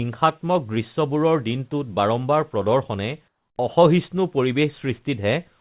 হিংসাত্মক দৃশ্যবোৰৰ দিনটোত বাৰাম্বাৰ প্ৰৰ্দশনে অসহিষ্ণু পৰিৱেশ সৃষ্টিতহে